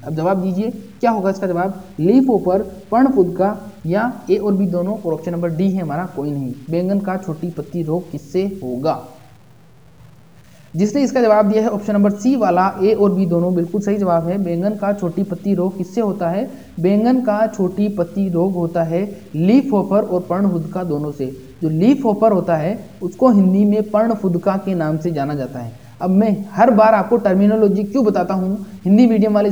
अब जवाब दीजिए क्या होगा इसका जवाब लीफ पर्ण पर्णपुद का या ए और बी दोनों और ऑप्शन नंबर डी है हमारा कोई नहीं बैंगन का छोटी पत्ती रोग किससे होगा जिसने इसका जवाब दिया है ऑप्शन नंबर सी वाला ए और बी दोनों बिल्कुल सही जवाब है बैंगन का छोटी पत्ती रोग किससे होता है बैंगन का छोटी पत्ती रोग होता है लीफ होफर और पर्णहुद का दोनों से जो लीफ होफर होता है उसको हिंदी में पर्णफुदका के नाम से जाना जाता है अब मैं हर बार आपको टर्मिनोलॉजी क्यों बताता हूँ हिंदी मीडियम वाले